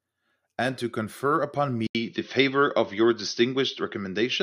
And to confer upon me the favour of your distinguished recommendation?